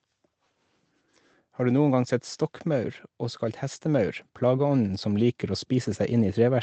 Har du noen gang sett stokkmaur, også kalt hestemaur, plageånden som liker å spise seg inn i